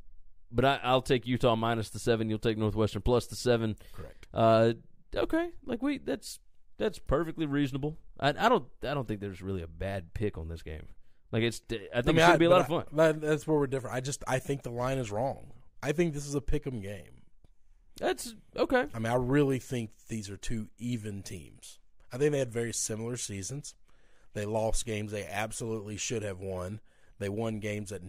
but I, will take Utah minus the seven. You'll take Northwestern plus the seven. Correct. Uh, okay. Like, we, that's that's perfectly reasonable. I, I don't I don't think there's really a bad pick on this game. Like it's I think I mean, it should I, be a lot of fun. that's where we're different. I just I think the line is wrong. I think this is a pick'em game. That's okay. I mean, I really think these are two even teams. I think they had very similar seasons. They lost games they absolutely should have won. They won games that